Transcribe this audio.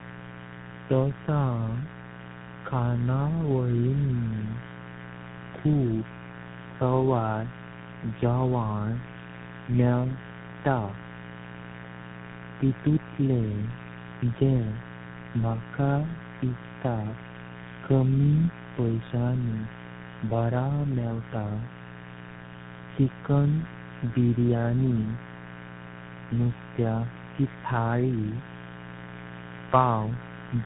तसा खानावळीनी खूप सवाई जावण मेवता। तितुले जेह म्हाका दिसता कमी पैशांनी बरा मेवता चिकन बिर्याणी, नुस्त्याची थाळी, पाव